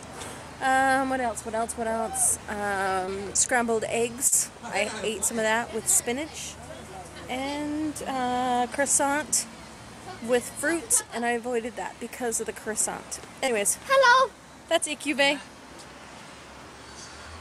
Um, what else? What else? What else? Um, scrambled eggs. I ate some of that with spinach and uh, croissant with fruit, and I avoided that because of the croissant. Anyways, hello. That's Ikube.